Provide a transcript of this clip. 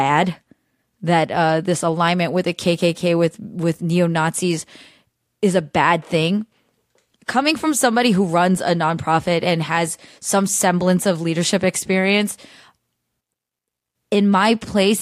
bad. That uh, this alignment with the KKK with with neo Nazis is a bad thing. Coming from somebody who runs a nonprofit and has some semblance of leadership experience, in my place,